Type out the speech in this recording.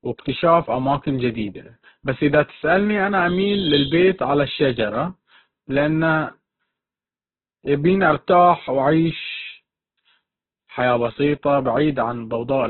واكتشاف أماكن جديدة. بس إذا تسألني، أنا أميل للبيت على الشجرة، لأنه يبيني أرتاح وأعيش حياة بسيطة بعيد عن ضوضاء